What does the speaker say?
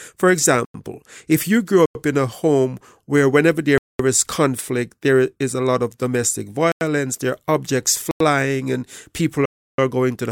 For example, if you grew up in a home where whenever there is conflict, there is a lot of domestic violence, there are objects flying, and people are going to the